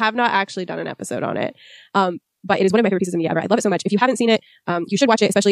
have not actually done an episode on it. Um, but it is one of my favorite pieces of media ever. I love it so much. If you haven't seen it, um, you should watch it, especially